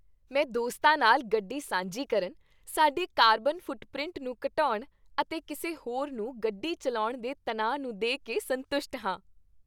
ਮੈਂ ਦੋਸਤਾਂ ਨਾਲ ਗੱਡੀ ਸਾਂਝੀ ਕਰਨ, ਸਾਡੇ ਕਾਰਬਨ ਫੁੱਟਪ੍ਰਿੰਟ ਨੂੰ ਘਟਾਉਣ ਅਤੇ ਕਿਸੇ ਹੋਰ ਨੂੰ ਗੱਡੀ ਚੱਲਾਉਣ ਦੇ ਤਣਾਅ ਨੂੰ ਦੇ ਕੇ ਸੰਤੁਸ਼ਟ ਹਾਂ।